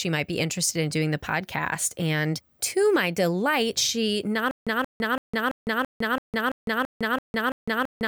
she might be interested in doing the podcast. And to my delight, she not it's